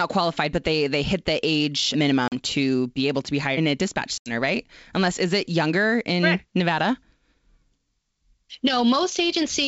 not qualified, but they they hit the age minimum to be able to be hired in a dispatch center, right? Unless is it younger in right. Nevada? No, most agencies,